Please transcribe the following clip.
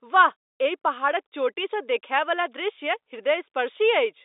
वाह! एहि पहाड़क चोटीसँ देखाय बला दृश्य हृदयस्पर्शी अछि।